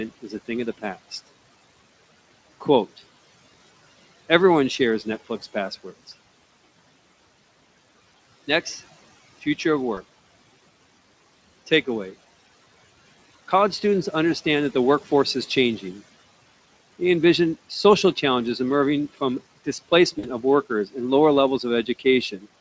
is a thing of the past. Quote Everyone shares Netflix passwords. Next, the future of work. Takeaway College students understand that the workforce is changing. They envision social challenges emerging from displacement of workers and lower levels of education,